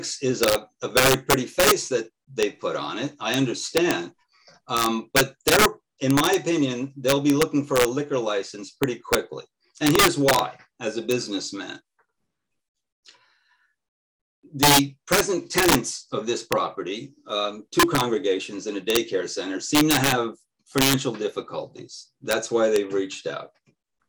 is a, a very pretty face that they put on it, I understand. Um, but they're, in my opinion, they'll be looking for a liquor license pretty quickly. And here's why, as a businessman the present tenants of this property, um, two congregations and a daycare center, seem to have financial difficulties. That's why they've reached out.